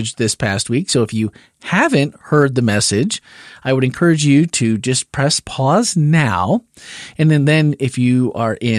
this past week. So if you haven't heard the message, I would encourage you to just press pause now. And then, then if you are in